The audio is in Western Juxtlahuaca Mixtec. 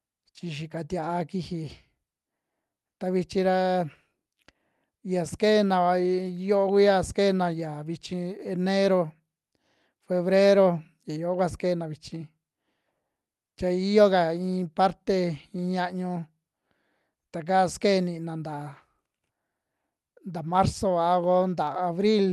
chi xika tiá kiji, ta vichi ra ya skena va yioo kuya sekena ya vichi enero, febrero ya yoo kua skena vichi cha iyo ka iin parte, iin ñiañu ta kaa sekee niina nta, nta marzo a ko nta abril